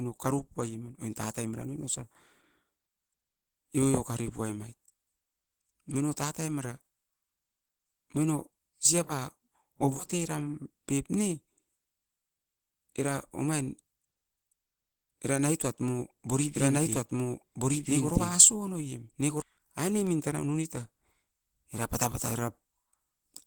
ponge oten aine min tanai nuni tau, era pata pata